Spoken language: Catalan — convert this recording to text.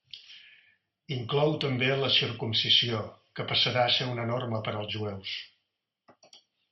Inclou també la circumcisió, que passarà a ser una norma per als jueus.